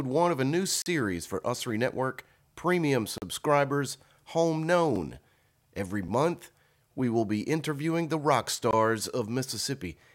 one of a new series for Usery Network premium subscribers, Home Known. Every month, we will be interviewing the rock stars of Mississippi